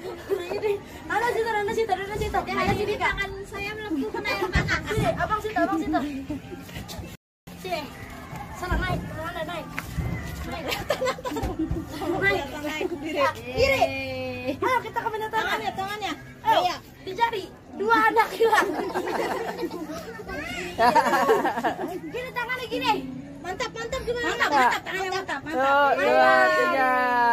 situ, ada situ, ada situ. Ada sini tangan saya melepuh kena air panas. Sini, abang situ, abang situ. Sini. Sana naik, sana naik. Naik. Naik. Naik. Kiri. Ayo kita ke mana tangannya, tangannya. Ayo, dicari. Dua anak hilang. Gini tangannya gini. Mantap, mantap gimana? Mantap, mantap, mantap, mantap. Satu, oh, dua, tiga.